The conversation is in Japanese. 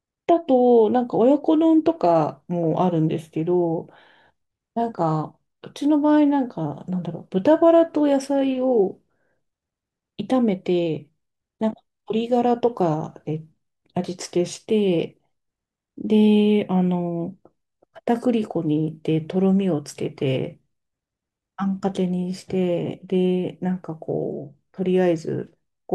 だと、なんか親子丼とかもあるんですけど、なんか、うちの場合、なんか、なんだろう、豚バラと野菜を炒めて、なんか、鶏ガラとかで味付けして、で、あの、片栗粉にでとろみをつけて、あんかけにして、で、なんかこう、とりあえずご